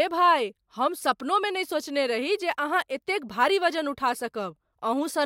भाइ! हम सपनोमे नहि सोचने रही जे अहाँ एतेक भारी वजन उठा सकब, अहूँ